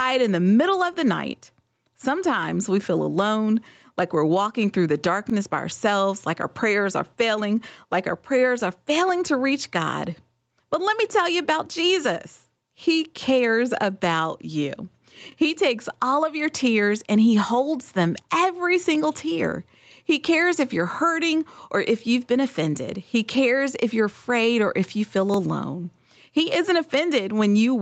in the middle of the night. Sometimes we feel alone, like we're walking through the darkness by ourselves, like our prayers are failing, like our prayers are failing to reach God. But let me tell you about Jesus. He cares about you. He takes all of your tears and He holds them, every single tear. He cares if you're hurting or if you've been offended. He cares if you're afraid or if you feel alone. He isn't offended when you